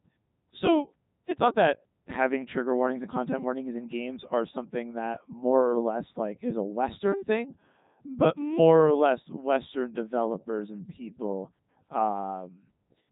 So it's not that having trigger warnings and content warnings in games are something that more or less like is a Western thing, but more or less Western developers and people um,